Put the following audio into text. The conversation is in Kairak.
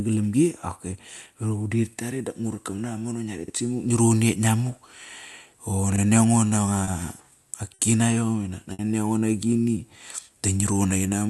nagalam gi okay, udir ktiare dap ngu rakap naqa mono ngia ret simuk ngi ekt namuk. Nani ango nanga kina iom inak nani ango na gini. Da ngi ruqun naqi